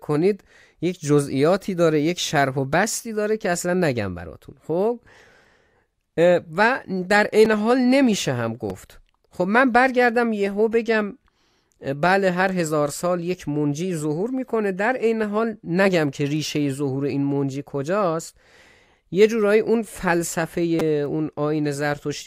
کنید یک جزئیاتی داره یک شرح و بستی داره که اصلا نگم براتون خب و در این حال نمیشه هم گفت خب من برگردم یهو بگم بله هر هزار سال یک منجی ظهور میکنه در این حال نگم که ریشه ظهور این منجی کجاست یه جورایی اون فلسفه اون آین زرتشتی